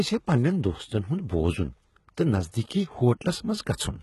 پزِہے پننین دوستن ہُند بوزُن تہٕ نزدیكی ہوٹلس منٛز گژھن۔